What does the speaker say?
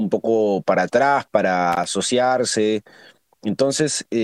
un poco para atrás para asociarse. Entonces,